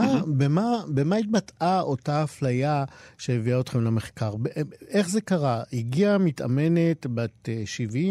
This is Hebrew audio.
mm-hmm. במה, במה התבטאה אותה אפליה שהביאה אתכם למחקר? אה, איך זה קרה? הגיעה מתאמנת בת 70,